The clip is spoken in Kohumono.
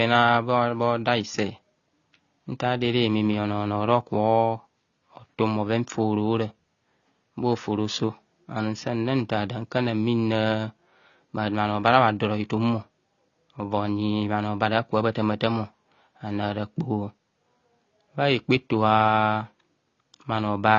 oven bha aa ado hise, nta ado erememe onoo ho- ono okubha othun bhoven fa ora ora bhahofo roso, anum santha that nkana bhina bhano. Bara bha doro hithum bhanyi bhanoo bara bhathaam a thaam o bhanar rakpoho. Bha hekpa eto a a bhanoo bara